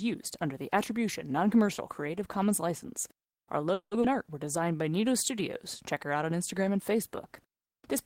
used under the Attribution Non Commercial Creative Commons license. Our logo and art were designed by Nito Studios. Check her out on Instagram and Facebook. This